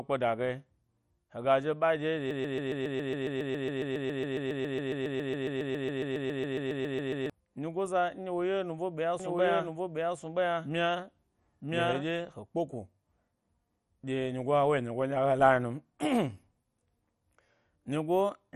kpeda ge hega zhi he ɓa ɗye dye Nyigo nɗye wo ye nubo ɓi yna snu ɓe yna bmya gye heɗye he kpeko, ɗye nyigo hna wogi nyigo nɗye aga la yna num nyigo